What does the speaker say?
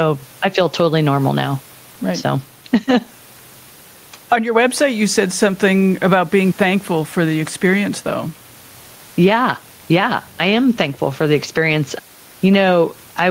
so i feel totally normal now right so on your website you said something about being thankful for the experience though yeah. Yeah. I am thankful for the experience. You know, I